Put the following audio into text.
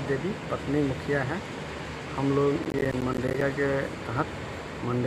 देवी पत्नी मुखिया हैं हम लोग ये मनरेगा के तहत मनरेगा